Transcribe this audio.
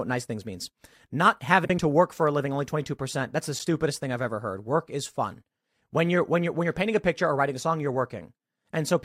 what nice things means. Not having to work for a living, only 22%. That's the stupidest thing I've ever heard. Work is fun. When you're when you're when you're painting a picture or writing a song, you're working. And so